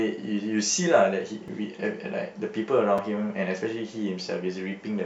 y~ you see lah that he uh like the people around him and especially he himself is reaping the